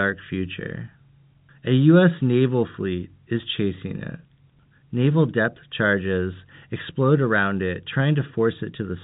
dark future. A U.S. naval fleet is chasing it. Naval depth charges explode around it, trying to force it to the